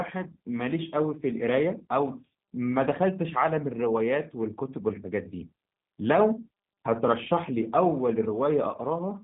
واحد ماليش قوي في القرايه او ما دخلتش عالم الروايات والكتب والحاجات دي لو هترشح لي اول روايه اقراها